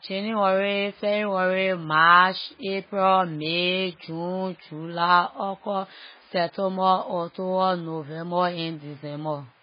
January february march april may june july august september october november and december.